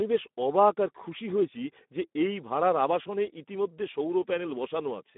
বেশ অবাক আর খুশি হয়েছি যে এই ভাড়ার আবাসনে ইতিমধ্যেই সৌর প্যানেল বসানো আছে।